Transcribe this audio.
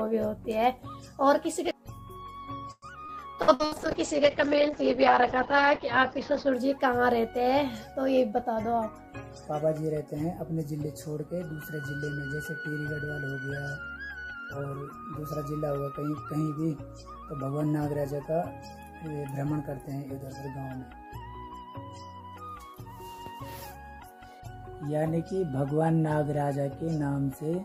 को भी होती है और किसी के तो दोस्तों किसी के कमेंट ये भी आ रखा था कि आपके ससुर जी कहाँ रहते हैं तो ये बता दो आप पापा जी रहते हैं अपने ज़िले छोड़ के दूसरे ज़िले में जैसे टीरी गढ़वाल हो गया और दूसरा ज़िला हुआ कहीं कहीं भी तो भगवान नागराजा का भ्रमण करते हैं इधर उधर गाँव में यानी कि भगवान नागराजा के नाम से